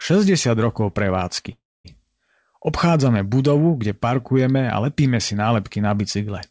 60 rokov prevádzky. Obchádzame budovu, kde parkujeme a lepíme si nálepky na bicykle.